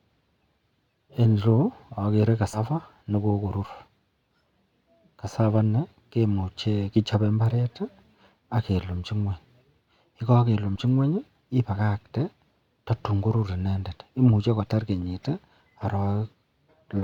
En iroyu agere cassava nekokorur cassava in kemuche kechob imbaret agelumchi ngweny yekakelumji ngweny ibakakte tungorur inendet imuche kotar kenyit ak arawek